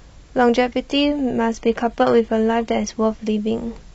longevity must be coupled with A life that is worth living